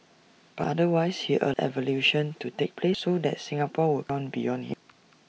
but otherwise he allowed evolution to take place so that Singapore would on beyond him